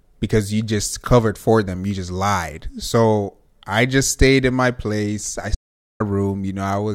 because you just covered for them you just lied so i just stayed in my place i room you know i was